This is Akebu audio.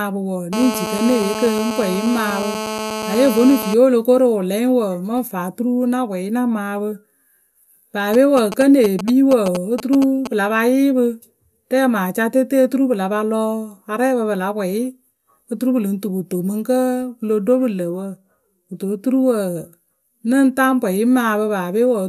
pǝ wǝǝ, nǝŋ ci kǝ́ ŋ́ nee yee kɨ ŋ́ pwɛyɩ ŋ́ maa mǝ. Paape vǝnɨ fiiwe wǝ lo ko ro wǝ lɛŋ wǝǝ, mǝ ŋ faŋ oturu ŋ́ na pwɛyɩ ŋ́ na maa pǝ. Paape kǝ́ ŋ́ nee kpii wǝǝ, oturu pǝ la pa yɩɩpǝ. Rɛ mǝŋ acatete oturu pǝ la pa lɔ arɛɛpɑ pɑ la pwɛyɩ. Oturu pǝ lǝŋ tɨ pǝ to mǝŋ kǝ́ pǝ lo ɖo pǝ lǝ wǝ. Kǝto oturu wǝǝ, ŋ́ nǝŋ taa ŋ́ pwɛyɩ ŋ́ maa pǝ paape wǝǝ